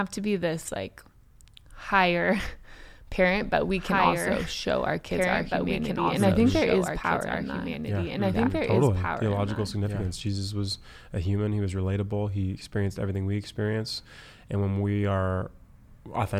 have to be this like higher parent, but we can also show our kids our humanity. And mm-hmm. I think mm-hmm. there is power in that. Yeah. Yeah. Totally. Theological significance. Jesus was a human. He was relatable. He experienced everything we experience. And when we are authentic